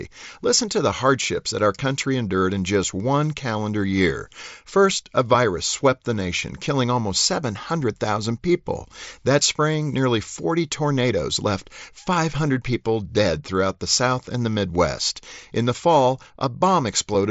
Listen to the hardships that our country endured in just one calendar year. First, a virus swept the nation, killing almost 700,000 people. That spring, nearly 40 tornadoes left 500 people dead throughout the South and the Midwest. In the fall, a bomb exploded